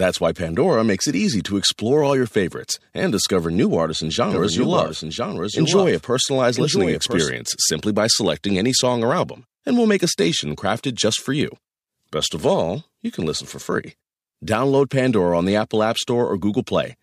That's why Pandora makes it easy to explore all your favorites and discover new artists and genres you'll love. Enjoy a personalized listening experience simply by selecting any song or album, and we'll make a station crafted just for you. Best of all, you can listen for free. Download Pandora on the Apple App Store or Google Play